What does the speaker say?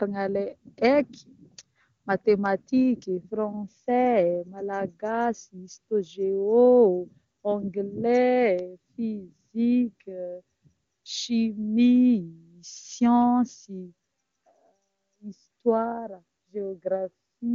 le eky: matematiky, français, malagasy, histo-geo, anglais, fizika, chimie, science, histoara, geografy.